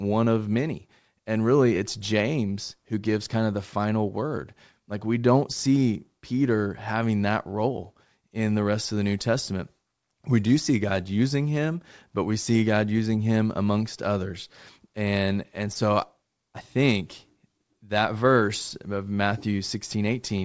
one of many. And really, it's James who gives kind of the final word. Like, we don't see Peter having that role in the rest of the New Testament. We do see God using him, but we see God using him amongst others. And, and so I think that verse of Matthew 16, 18